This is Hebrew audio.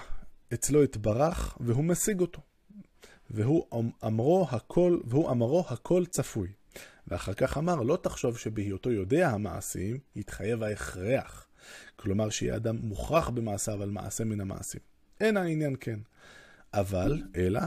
אצלו יתברך, והוא משיג אותו. והוא אמרו הכל, והוא אמרו הכל צפוי. ואחר כך אמר, לא תחשוב שבהיותו יודע המעשים, יתחייב ההכרח. כלומר, שיהיה אדם מוכרח במעשיו על מעשה מן המעשים. אין העניין כן. אבל, אלא